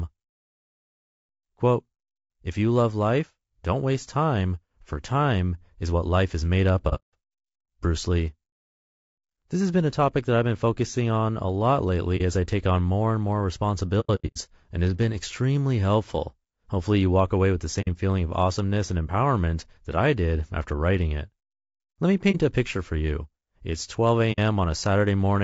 Quote, if you love life, don't waste time, for time is what life is made up of. Bruce Lee. This has been a topic that I've been focusing on a lot lately as I take on more and more responsibilities and has been extremely helpful. Hopefully, you walk away with the same feeling of awesomeness and empowerment that I did after writing it. Let me paint a picture for you. It's 12 a.m. on a Saturday morning,